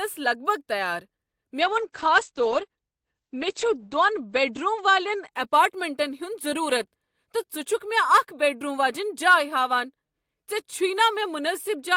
لگ بگ تیار ۔ مے٘ ووٚن خاص طور مے٘ چھ دۄن بیڈ روٗم والین ایپارٹمینٹن ہند ضروٗرت، تہٕ ژٕ چھكھ مے٘ اكھ بیڈ روٗم واجِنۍ جایہ ہا وان ۔ ژےٚ چھیہ نہٕ مے٘ مناسب جاے